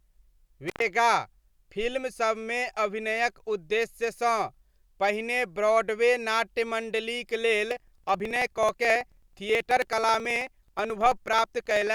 वेगा, फिल्मसबमे अभिनयक उद्देश्यसँ, पहिने ब्रॉडवे नाट्य मण्डलीक लेल अभिनय कऽ कए थिएटर कलामे अनुभव प्राप्त